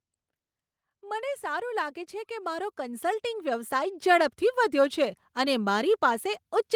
મને સારું લાગે છે કે મારો કન્સલ્ટિંગ વ્યવસાય ઝડપથી વધ્યો છે અને મારી પાસે ઉચ્ચ